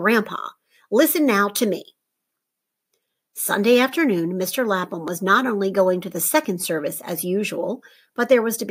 Grandpa. Listen now to me. Sunday afternoon, Mr. Lapham was not only going to the second service as usual, but there was to